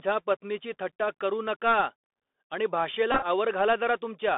पत्नीची थट्टा करू नका! आणि भाषेला आवर घाला जरा तुमच्या!